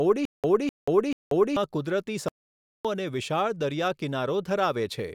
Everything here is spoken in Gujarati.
કુદરતી અને વિશાળ દરિયા કિનારો ધરાવે છે.